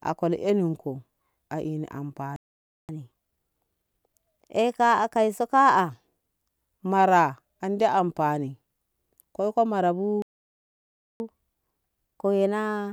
a kol inni ko a ini amfani e ka a kai so ka'a mara a andi amafani ko ka mara bu ko ye na